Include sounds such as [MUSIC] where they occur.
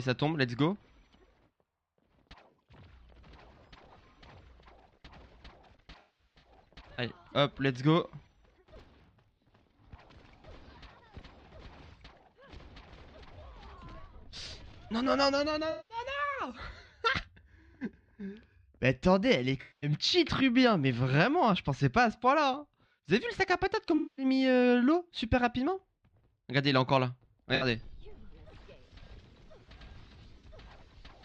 ça tombe, let's go. Allez, hop, let's go. Non, non, non, non, non, non, non [LAUGHS] Mais attendez, elle est quand cheat, Rubien. Mais vraiment, hein, je pensais pas à ce point-là. Hein. Vous avez vu le sac à patates, comment mis euh, l'eau super rapidement Regardez, il est encore là. Regardez.